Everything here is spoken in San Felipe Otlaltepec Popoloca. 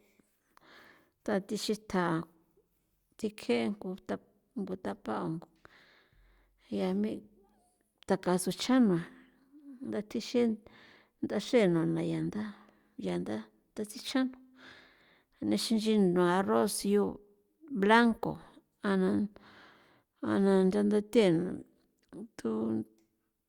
tathi xitja tikjeen guta guta pa ngu ya taka suchjan nua ndathexin ndaxe nuana ya nda sichjan nua nixin nua arroz yo blanco a nan a nan ndanathe ndo